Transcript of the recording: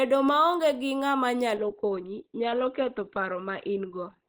Bedo maonge gi ng'ama nyalo konyi, nyalo ketho paro ma in-go.